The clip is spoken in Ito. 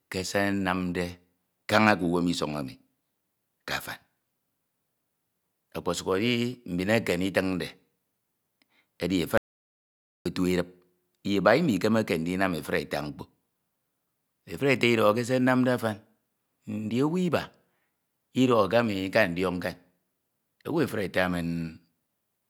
nnamde kaña ke uwam isoñ emi ke ayam. Okposuk edi mbin ekem itinde edi etu edip, lba imikemeke ndinam efudeta mkpo. Efudeta idoho ke se nnamde afan. Ndi owu iba idọhọ ke ami nka ndiok nkan. Owu efudeta emen